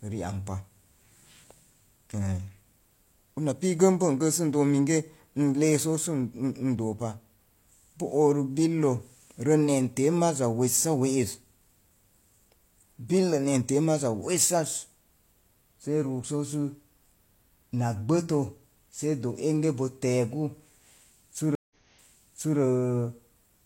riang pa e una pi gəmbəng sə n dook minge ri ang pa una pii gəmbəng gə sə n dook minge n le̱e̱ sə n doopa. Npu oruk billə rə nentee maza wessawe'ez, billə nentee maza wessaz see ruuk sosu na gbətə see doo enge bo te̱e̱gu sə ra̱a̱.